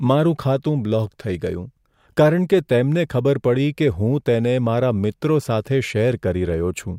મારું ખાતું બ્લોક થઈ ગયું કારણ કે તેમને ખબર પડી કે હું તેને મારા મિત્રો સાથે શેર કરી રહ્યો છું.